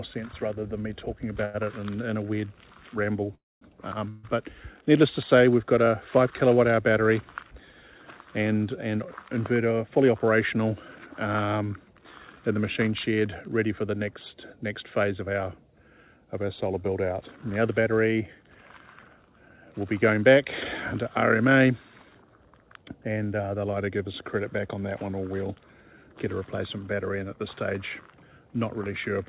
sense rather than me talking about it in, in a weird ramble. Um, but needless to say, we've got a five kilowatt hour battery and and inverter fully operational um, in the machine shed, ready for the next next phase of our of our solar build out. And the other battery will be going back to RMA and uh, they'll either give us a credit back on that one or we'll get a replacement battery in at this stage not really sure,